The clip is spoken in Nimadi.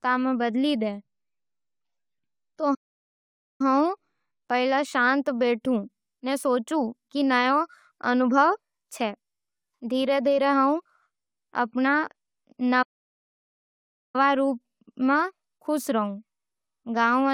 में बदल दे, तो मैं पहले शांत बैठ के सोचूं कि ई नया अनुभव है। धीरे-धीरे मैं अपन नवा रूप में खुश रहूं। गाँव